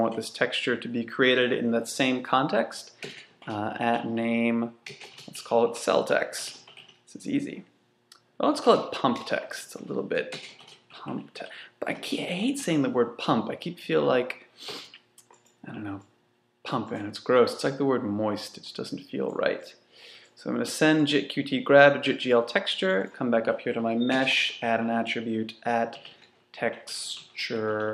want this texture to be created in that same context. Uh, at name, let's call it cell text. This is easy. Well, let's call it pump text a little bit pumped. But I, I hate saying the word pump. I keep feel like, I don't know, pump and it's gross. It's like the word moist. It just doesn't feel right. So I'm going to send jitqt grab jitgl texture, come back up here to my mesh, add an attribute at texture